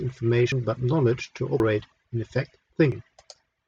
information but knowledge to operate, in effect "thinking".